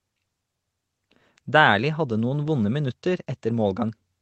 Dæhlie hadde noen vonde minutter etter målgang.